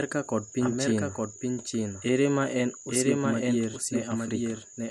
Amerka kod piny China: Ere ma en osiep madier ne